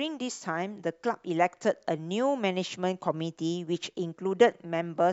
during this time the club elected a new management committee which included members